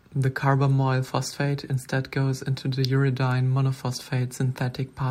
The carbamoyl phosphate instead goes into the uridine monophosphate synthetic